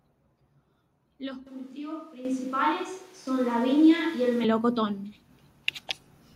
Los cultivos principales son la viña y el melocotón.